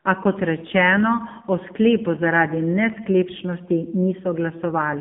A kot rečeno, o sklepu zaradi nesklepčnosti niso glasovali.